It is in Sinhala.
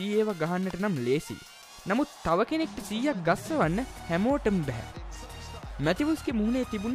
සීඒව ගහන්නට නම් ලේසි. නමුත් තව කෙනෙක්ට සීයක් ගස්සවන්න හැමෝටම බැහැ. මැතිවස්ගේ මුහුණේ තිබුණේ